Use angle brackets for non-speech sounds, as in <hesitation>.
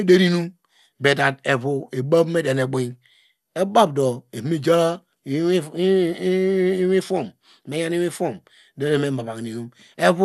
mederienum but that evo ebave media eboyi ebave do eva me ja mu iwin <hesitation> phom nu evame mahine inum evo